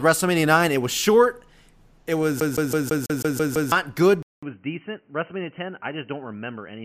with WrestleMania 9. It was short. It was not good, but it was decent. WrestleMania 10, I just don't remember anything about it, really.